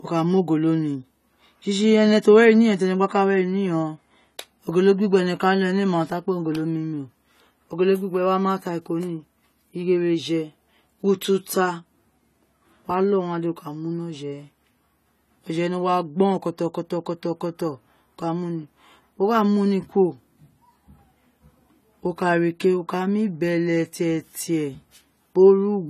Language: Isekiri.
ka mu ogolo níí sisi ewẹ ti owi ẹri ni iyọnghon ti ẹnẹ gba ka wi ẹri ni iyonghon ẹnẹ éè ma urun ti a kpe wun ogolo mimi ogolo gbigbe wé a mu atariko ni igheree ututa a lo urun ghan dede aka mu ni oje wé ojẹ winọrọn gba gbọ rọn ka mu ni ti wo gba mu ni kuro wo ka ré kéè wo káá mu bẹlẹtiẹtiẹ biri orugbo